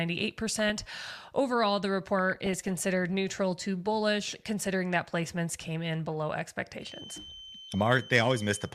98%. Overall, the report is considered neutral to bullish, considering that placements came in below expectations. Mar- they always miss the